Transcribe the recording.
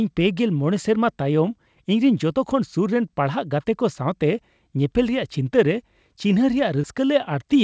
ᱤᱧ ᱓᱕ ᱥᱮᱨᱢᱟ ᱛᱟᱭᱚᱢ ᱤᱧᱨᱮᱱ ᱡᱚᱛᱚ ᱠᱷᱚᱱ ᱥᱩᱨ ᱨᱮᱱ ᱯᱟᱲᱦᱟᱜ ᱜᱟᱛᱮ ᱠᱚ ᱥᱟᱣᱛᱮ ᱧᱮᱯᱮᱞ ᱨᱮᱭᱟᱜ ᱪᱤᱱᱛᱮ ᱨᱮ ᱪᱤᱱᱦᱟᱹ ᱨᱮᱭᱟᱜ ᱨᱟᱹᱥᱠᱟᱹ ᱞᱮ ᱟᱹᱲᱛᱤᱭᱮᱫᱟ